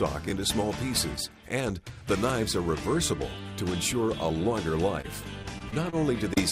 stalk into small pieces, and the knives are reversible to ensure a longer life. Not only do these